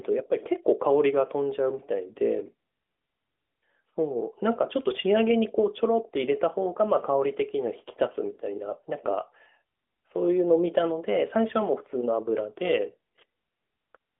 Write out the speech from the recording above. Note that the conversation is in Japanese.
と、やっぱり結構香りが飛んじゃうみたいで、そう、なんかちょっと仕上げにこう、ちょろっと入れた方が、まあ、香り的には引き立つみたいな、なんか、そういうのを見たので、最初はもう普通の油で、